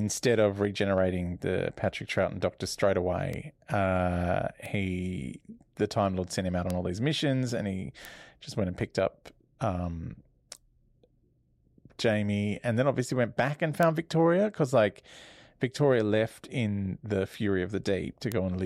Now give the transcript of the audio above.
instead of regenerating the Patrick Troughton Doctor straight away, uh, he the Time Lord sent him out on all these missions, and he just went and picked up um, Jamie, and then obviously went back and found Victoria because like Victoria left in the Fury of the Deep to go and